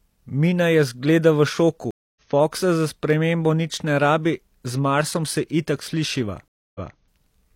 Mina je zgleda v šoku, Foksa za spremembo nič ne rabi, z Marsom se itak slišiva.